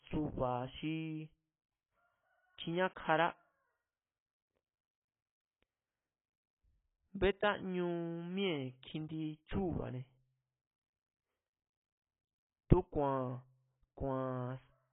jtsu̱ba̱ xi kjiñákjará, bétáñu míée̱ kjindi chúu̱ba̱ne̱, tu̱úku̱a̱ ku̱a̱n